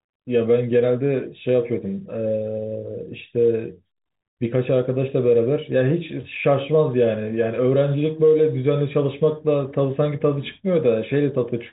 Ya ben genelde şey yapıyordum. Eee işte Birkaç arkadaşla beraber. Yani hiç şaşmaz yani. Yani öğrencilik böyle düzenli çalışmakla tadı sanki tadı çıkmıyor da şeyle tadı